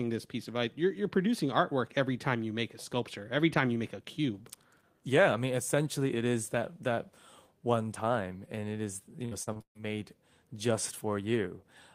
this piece of art, you're, you're producing artwork every time you make a sculpture, every time you make a cube. Yeah, I mean, essentially, it is that that one time, and it is you know something made just for you,